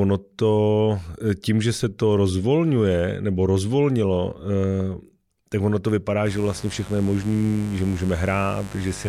ono to, tím, že se to rozvolňuje, nebo rozvolnilo, uh, tak ono to vypadá, že vlastně všechno je možné, že můžeme hrát, že si